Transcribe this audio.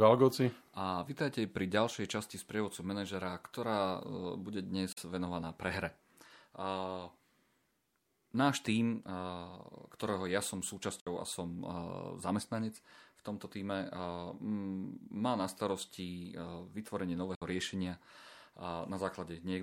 Galgoci. A vítajte pri ďalšej časti z prievodcu manažera, ktorá e, bude dnes venovaná prehre. Náš tým, e, ktorého ja som súčasťou a som e, zamestnanec v tomto týme, má na starosti vytvorenie nového riešenia na základe niek-